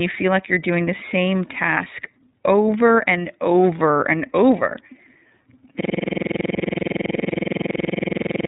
you feel like you're doing the same task over and over and over?